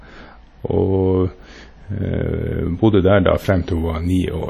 Og bodde der, da, frem til hun var ni